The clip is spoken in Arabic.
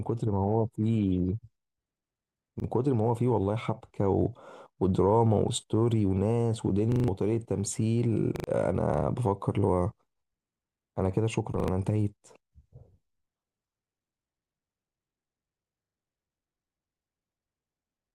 كتر ما هو فيه من كتر ما هو فيه والله حبكة و... ودراما وستوري وناس ودنيا وطريقة تمثيل انا بفكر اللي هو انا كده شكرا انا انتهيت